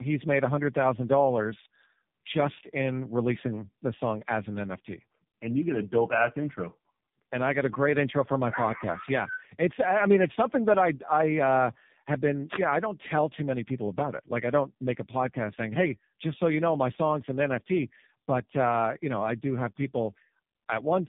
he's made hundred thousand dollars just in releasing the song as an NFT. And you get a dope ass intro. And I got a great intro for my podcast. Yeah, it's. I mean, it's something that I I uh, have been. Yeah, I don't tell too many people about it. Like, I don't make a podcast saying, "Hey, just so you know, my song's an NFT." But uh, you know, I do have people at one